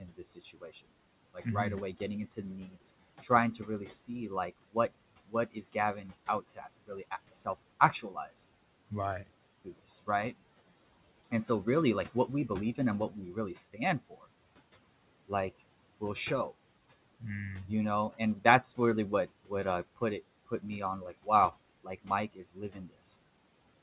in this situation. Like mm-hmm. right away, getting into the needs, trying to really see like what what is Gavin out to really self actualize. Right. Do this right. And so, really, like what we believe in and what we really stand for, like will show. Mm. You know, and that's really what what uh, put it put me on like, wow, like Mike is living this.